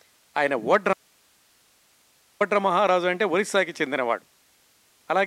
ఆయన ఓడ్ర ఓడ్ర మహారాజు అంటే ఒరిస్సాకి చెందినవాడు అలాగే